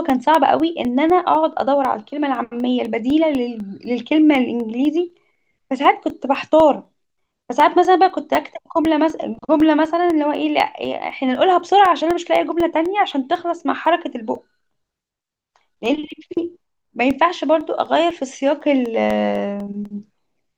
كان صعب قوي ان انا اقعد ادور على الكلمه العاميه البديله لل... للكلمه الانجليزي فساعات كنت بحتار فساعات مثلا بقى كنت اكتب جمله مثلا جمله مثلا اللي هو ايه لا إيه، احنا نقولها بسرعه عشان انا مش لاقيه جمله تانية عشان تخلص مع حركه البق لان في ما ينفعش برضو اغير في سياق ال